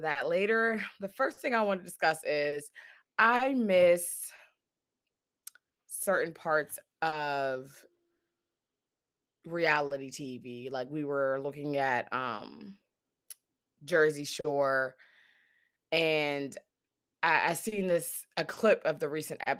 that later. The first thing I want to discuss is I miss certain parts of reality TV. Like we were looking at um Jersey Shore and I, I seen this a clip of the recent